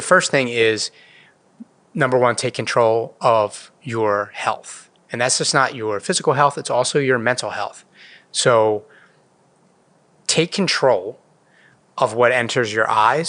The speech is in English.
first thing is number one, take control of your health. And that's just not your physical health, it's also your mental health. So take control of what enters your eyes,